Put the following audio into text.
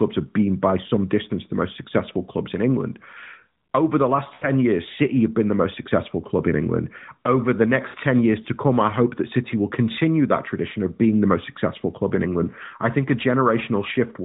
clubs have been by some distance the most successful clubs in England. Over the last 10 years, City have been the most successful club in England. Over the next 10 years to come, I hope that City will continue that tradition of being the most successful club in England. I think a generational shift